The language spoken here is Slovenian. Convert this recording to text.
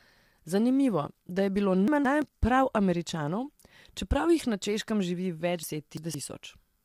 Zanimivo, da je bilo najmanj prav Američanov, čeprav jih na Češkem živi več deset tisoč.